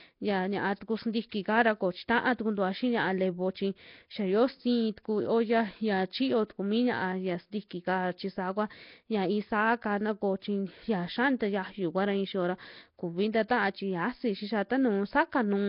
ya ña'a ku sintiki'ka ra kochita'a tukuntua xii ña'a levo chi, xia yoo siin tuku olla ya chiyo tuku mi ña'a yia sintiki'ka chi saa kua, ña i'i saa kaa na ko chi xia tayayu kua ra i'ixiyo ra kuvi ntaa chi yiasi xixia tanuu saka nuu